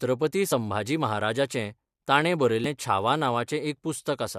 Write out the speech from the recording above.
छत्रपती संभाजी महाराजाचें, ताणें बरयल्लें छावा नांवाचें एक पुस्तक आसा.